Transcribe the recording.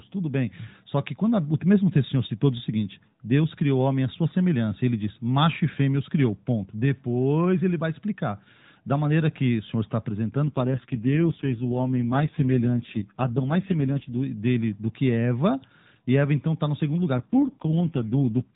tudo bem. Só que quando a, o mesmo texto senhor citou diz o seguinte: Deus criou o homem à sua semelhança. Ele diz: macho e fêmea os criou. Ponto. Depois ele vai explicar. Da maneira que o senhor está apresentando, parece que Deus fez o homem mais semelhante, Adão mais semelhante do, dele do que Eva, e Eva então está no segundo lugar. Por conta do, do